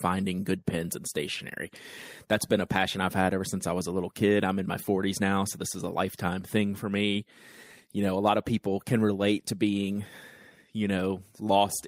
finding good pens and stationery. That's been a passion I've had ever since I was a little kid. I'm in my 40s now, so this is a lifetime thing for me. You know, a lot of people can relate to being you know, lost